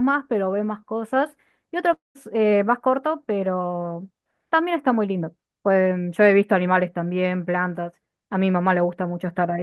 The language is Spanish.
más, pero ves más cosas, y otro es eh, más corto, pero también está muy lindo. Pues yo he visto animales también, plantas. A mi mamá le gusta mucho estar ahí.